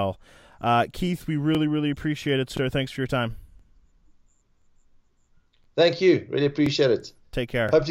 Uh, Keith, we really, really appreciate it, sir. Thanks for your time. Thank you. Really appreciate it. Take care. Hope to